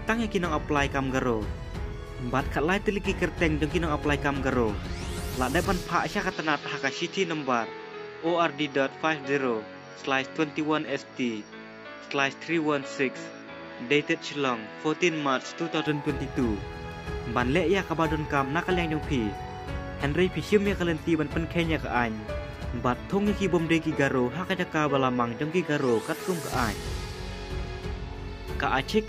tangnya kinong apply kam garo bat lai teliki kerteng dong kinong apply kam garo la depan pak sya katanat haka siti nombar ord.50 slash 21 st slash 316 dated Shillong 14 March 2022 ban le ya kabadon kam nakal yang pi Henry Pishim ya kalenti ban pen Kenya ka an bat thông ki bom ki garo mang balamang ki garo kat kum ka ai ka ache